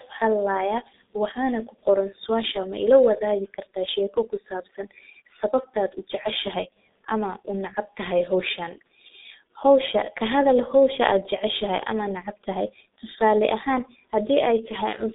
hadlaaya waxaana kuqoran suasha maila wadaagi kartaa sheeko kusaabsan sababta aad ujeceshahay ama uneceb tahay howshan, kahadal howsha aad jeceshahay ama neceb tahay tusaalo ahaan hadii aay tahay cunto